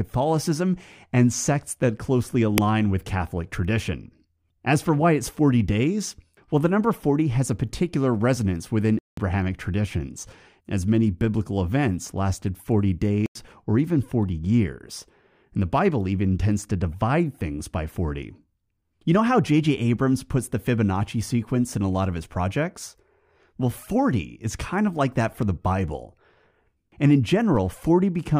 Catholicism and sects that closely align with Catholic tradition. As for why it's 40 days, well, the number 40 has a particular resonance within Abrahamic traditions, as many biblical events lasted 40 days or even 40 years. And the Bible even tends to divide things by 40. You know how J.J. Abrams puts the Fibonacci sequence in a lot of his projects? Well, 40 is kind of like that for the Bible. And in general, 40 becomes